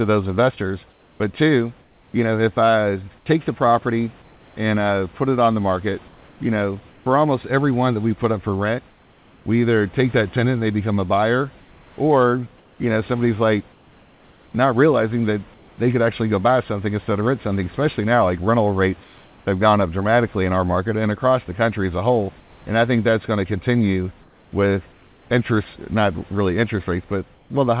those investors. But two, you know, if I take the property and uh, put it on the market, you know, for almost every one that we put up for rent, we either take that tenant and they become a buyer, or, you know, somebody's like not realizing that they could actually go buy something instead of rent something, especially now, like rental rates have gone up dramatically in our market and across the country as a whole. And I think that's going to continue with interest, not really interest rates, but well, the